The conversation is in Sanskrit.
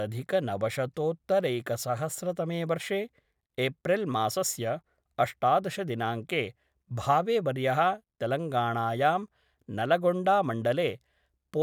एकपञ्चाशदधिकनवशतोत्तरैकसहस्रतमे वर्षे एप्रिल्मासस्य अष्टादश दिनाङ्के भावेवर्यः तेलङ्गाणायां नलगोण्डामण्डले